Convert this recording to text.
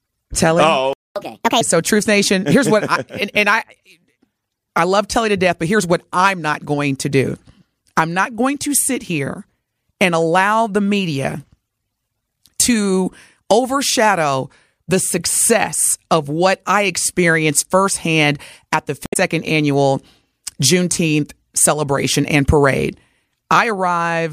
Telling. Oh, okay. Okay, so Truth Nation. Here's what, I, and, and I I love Telly to death, but here's what I'm not going to do. I'm not going to sit here and allow the media to overshadow the success of what I experienced firsthand at the 52nd annual Juneteenth celebration and parade. I arrived